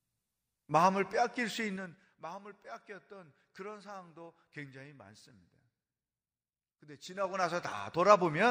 마음을 빼앗길 수 있는, 마음을 빼앗겼던 그런 상황도 굉장히 많습니다. 근데 지나고 나서 다 돌아보면